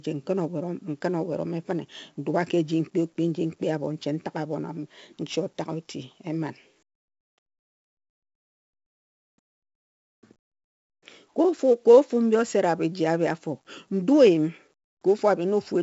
nkhin owet ome fine ndua ka eji nkpi okpki. Nji nkpia abhon che ntag abhon a me eji otag eti eman. Ka ofu ka ofu mbi osera biji abi afo, n du in yun ka ofu abhi na ofu